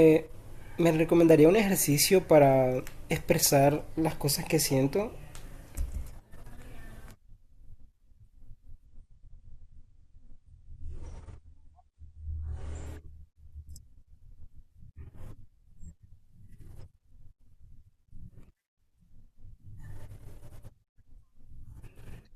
Eh, me recomendaría un ejercicio para expresar las cosas que siento.